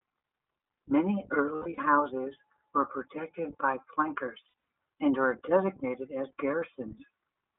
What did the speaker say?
Many early houses were protected by flankers, and were designated as garrisons.